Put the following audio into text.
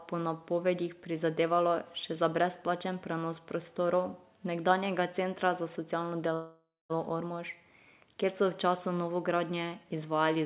po napovedih prizadevalo še za brezplačen prenos prostorov nekdanjega Centra za socialno delo Ormož, kjer so v času novogradnje izvajali